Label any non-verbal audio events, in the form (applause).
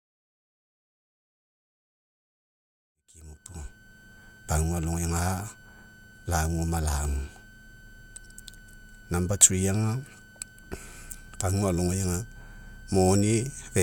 faima laoma. Faoma lai sama inau agekimu laoma puo, pagua alogai ga lagaoma lagu. (unintelligible) aga, pagua alogai ga moni